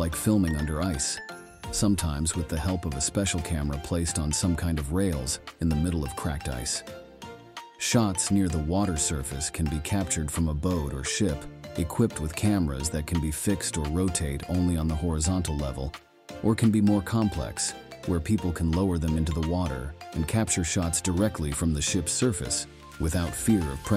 like filming under ice, sometimes with the help of a special camera placed on some kind of rails in the middle of cracked ice. Shots near the water surface can be captured from a boat or ship equipped with cameras that can be fixed or rotate only on the horizontal level or can be more complex, where people can lower them into the water and capture shots directly from the ship's surface without fear of